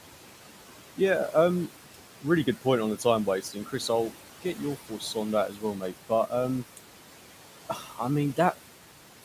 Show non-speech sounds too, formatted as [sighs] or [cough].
Yeah, um, really good point on the time wasting, Chris. I'll get your thoughts on that as well, mate. But um, [sighs] I mean that